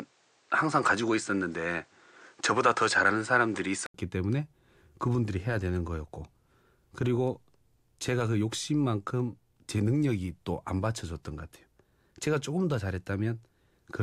항상 가지고 있었는데 저보다 더 잘하는 사람들이 있었기 때문에 그분들이 해야 되는 거였고 그리고 제가 그 욕심만큼 제 능력이 또 안 받쳐줬던 것 같아요. 제가 조금 더 잘했다면 그런